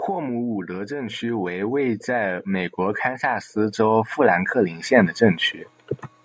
霍姆伍德镇区为位在美国堪萨斯州富兰克林县的镇区。